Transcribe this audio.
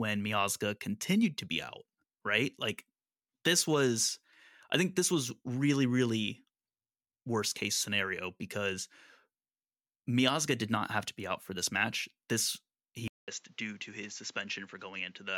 when Miazga continued to be out, right? Like this was, I think this was really, really worst case scenario because Miazga did not have to be out for this match. This he missed due to his suspension for going into